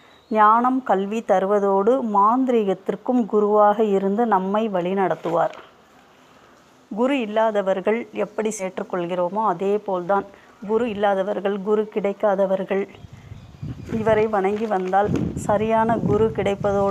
ஞானம் கல்வி தருவதோடு மாந்திரீகத்திற்கும் குருவாக இருந்து நம்மை வழிநடத்துவார் குரு இல்லாதவர்கள் எப்படி ஏற்றுக்கொள்கிறோமோ அதே போல்தான் குரு இல்லாதவர்கள் குரு கிடைக்காதவர்கள் இவரை வணங்கி வந்தால் சரியான குரு கிடைப்பதோடு